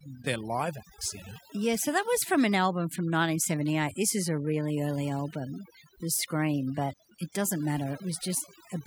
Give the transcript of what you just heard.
their live acts, you know? Yeah, so that was from an album from 1978. This is a really early album, The Scream, but it doesn't matter. It was just a